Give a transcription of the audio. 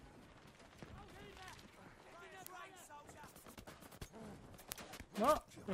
No, ¿pero